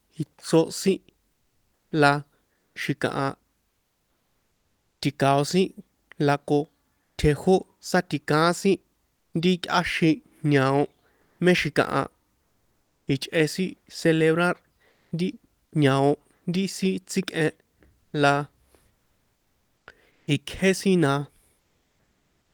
ichro sin la xi̱kaha ti̱kao̱ sin la ko tjejó sátikaán sin ti yꞌáxin ñao mé xi̱kaha ichꞌe sin celebrar ri ñao ri sin tsíkꞌen la ikjé sin na